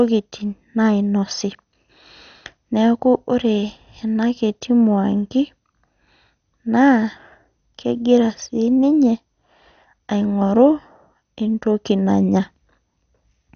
ntokitin nainosi neaku ore enakitimwangi n kegira sininye aingoru entoki nanga